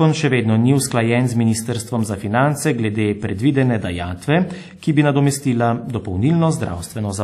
še vedno ni usklajen z ministrstvom za finance glede predvidene dajatve, ki bi nadomestila dopolnilno zdravstveno